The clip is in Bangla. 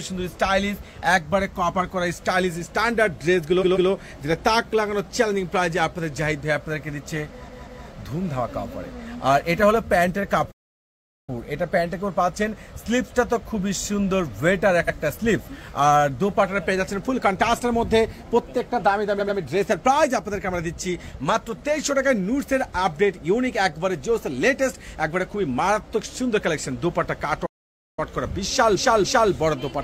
সুন্দর স্টাইলিশ একবারে কপার করা স্টাইলিশ স্ট্যান্ডার্ড ড্রেসগুলো যেটা তাক লাগানো চ্যালেঞ্জিং প্রাইজে আপনাদের জাহিদ ভাই আপনাদেরকে দিচ্ছে ধুমধাওয়া কপারে আর এটা হলো প্যান্টের কাপড় এটা প্যান্টের কাপড় পাচ্ছেন স্লিপসটা তো খুবই সুন্দর ওয়েটার একটা স্লিপ আর পাটারে পেয়ে যাচ্ছেন ফুল কন্ট্রাস্টের মধ্যে প্রত্যেকটা দামি দামি ড্রেসের প্রাইস আপনাদেরকে আমরা দিচ্ছি মাত্র তেইশশো টাকায় নুটসের আপডেট ইউনিক একবারে জোস লেটেস্ট একবারে খুবই মারাত্মক সুন্দর কালেকশন দোপাট্টা কাট আউট করা বিশাল বড় দোপাট্টা